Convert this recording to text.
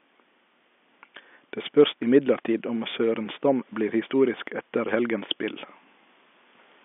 Det spørs imidlertid om Sörenstam blir historisk etter helgens spill.